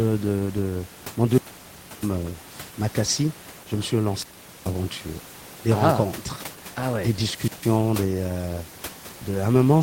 de, mon euh, Makassi, je me suis lancé aventures, des ah. rencontres, ah des discussions, des. Euh, à un moment,